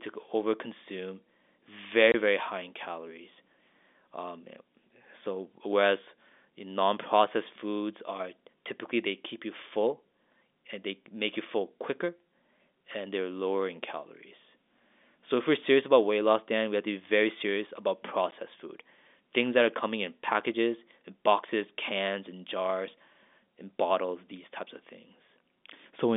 to overconsume, very very high in calories. Um, so whereas non-processed foods are typically they keep you full and they make you full quicker and they're lower in calories. So if we're serious about weight loss, then we have to be very serious about processed food. Things that are coming in packages, in boxes, cans, and jars, and bottles, these types of things. So in